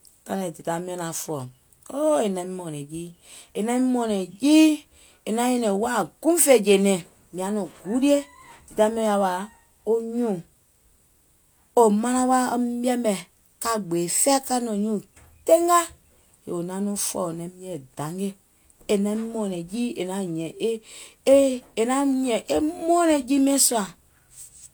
Taìŋ nɛ dèda miɔ̀ŋ naŋ fɔ̀, o o è naim mɔ̀ɔ̀nɛ̀ŋ jii, è naim mɔ̀ɔ̀nɛ̀ŋ jii, è naŋ nyɛ̀nɛ̀ŋ wàà guùŋ fè jè nɛ̀ŋ mìŋ yaà nɔŋ gulie. Wo dèda miɔ̀ŋ wò yaà wa wo nyùùŋ wò manaŋ wa woim yɛmɛ̀ ka gbèè fɛi ka nɔ̀ŋ nyuùŋ teenga, yèè wo naŋ nɔŋ fɔ̀ wò naim yɛi dangè, è naim mɔ̀ɔ̀nɛ̀ŋ jii, è naŋ hìɛ̀ŋ mɔ̀ɔ̀nɛŋ jii miɛ̀ŋ sùà.